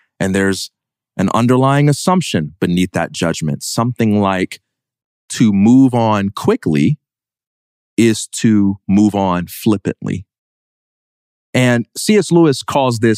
And there's an underlying assumption beneath that judgment, something like, to move on quickly is to move on flippantly. And C.S. Lewis calls this